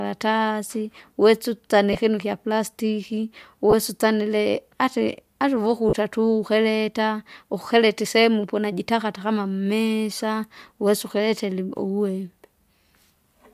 ikaratasi, wesa utsane ikinu ikyaplastiki, wesa utsanile ate- atauvukuta tukeleta, ukukereta isehemu ponajitaka atakama mumisa, wesa ukereteri uwembe.